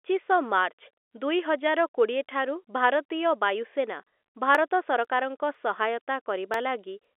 ପଚିଶ ମାର୍ଚ୍ଚ, ଦୁଇହଜାର କୋଡ଼ିଏ ଠାରୁ ଭାରତୀୟ ବାୟୁସେନା ଭାରତ ସରକାରଙ୍କ ସହାୟତା କରିବା ଲାଗି